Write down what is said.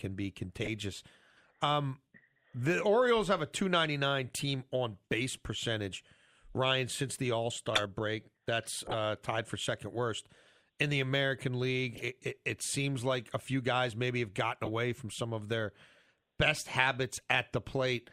can be contagious. Um, the Orioles have a 299 team on base percentage. Ryan, since the All Star break, that's uh, tied for second worst in the American League. It, it, it seems like a few guys maybe have gotten away from some of their best habits at the plate.